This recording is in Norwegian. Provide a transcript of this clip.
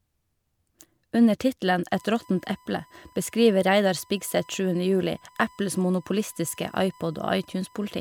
Under tittelen "Et råttent eple" beskriver Reidar Spigseth 7. juli Apples monopolistiske iPod- og iTunes-politikk.